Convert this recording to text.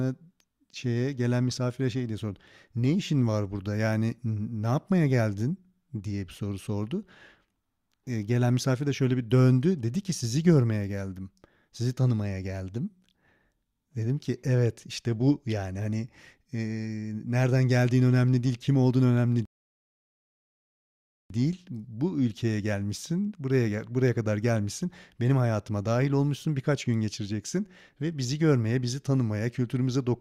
Hena şeye gelen misafire şey diye sordu. Ne işin var burada? Yani ne yapmaya geldin diye bir soru sordu. E, gelen misafir de şöyle bir döndü. Dedi ki sizi görmeye geldim. Sizi tanımaya geldim. Dedim ki evet işte bu yani hani e, nereden geldiğin önemli değil, kim olduğun önemli değil. Bu ülkeye gelmişsin, buraya buraya kadar gelmişsin. Benim hayatıma dahil olmuşsun, birkaç gün geçireceksin ve bizi görmeye, bizi tanımaya, kültürümüze